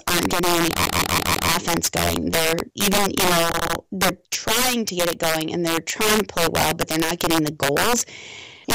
aren't getting any offense going. They're even, you know, they're trying to get it going and they're trying to play well, but they're not getting the goals. It